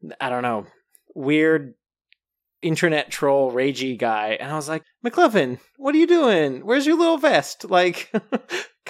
I don't know weird internet troll ragey guy and i was like McLovin what are you doing where's your little vest like